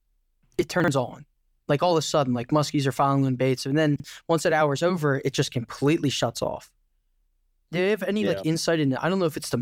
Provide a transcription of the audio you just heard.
it turns on like all of a sudden, like muskies are following baits, and then once that hour's over, it just completely shuts off. Do they have any yeah. like insight into? I don't know if it's the